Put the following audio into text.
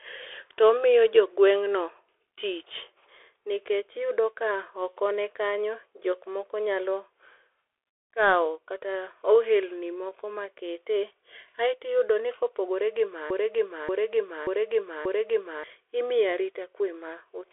tomiyo jogweng'no tich. Nikech iyudo ka oko ne kanyo jok moko nyalo kawo kata ohelni moko ma kete. Aetiyudo ni kopogore gi mano, imiyo arita kwe ma